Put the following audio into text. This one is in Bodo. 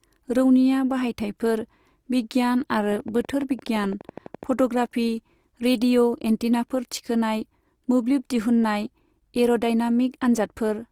रौनिया बाहायथायफोर, बिगियान आरो बोथोर बिगियान, फट'ग्राफी, रेडिय' एन्टिनाफोर थिखोनाय, मोब्लिब दिहुन्नाय, एर'दाइनामिक आनजादफोर